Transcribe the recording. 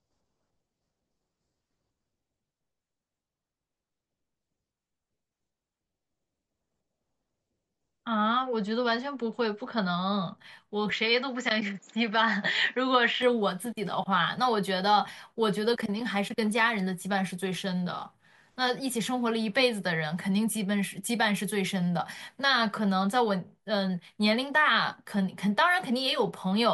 啊，我觉得完全不会，不可能，我谁都不想有羁绊。如果是我自己的话，那我觉得，我觉得肯定还是跟家人的羁绊是最深的。那一起生活了一辈子的人，肯定羁绊是羁绊是最深的。那可能在我嗯年龄大，肯肯当然肯定也有朋友，